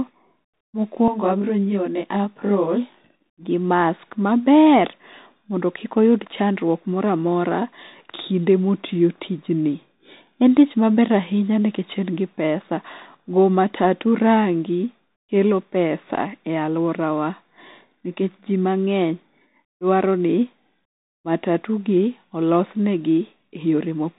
mokwongo abiro nyiewone apron gi mask maber mondo kik oyud chandruok mora mora kinde motiyo tijni. En tich maber ahinya nikech en gi pesa. Go matatu range kelo pesa e alworawa nikech ji mang'eny dwaro ni matatugi olosnegi e yore